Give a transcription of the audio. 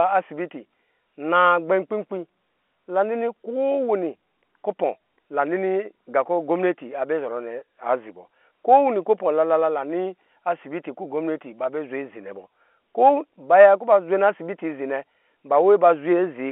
asibiti na gbɛ nkpi nkpi la ni koo wini kupɔ̄ɔ̄ la nini ga kɔ̄ gɔmnati abɛ zɔrɔ nɛ azibɔ ko wini kupɔ̄ɔ̄ la na la la ni asibiti kɔ̄ gɔmnati a zuc nɛ a zibɔ, baya kɔ̄ ba zwe asibiti zinɛ ba wee ba zwe zi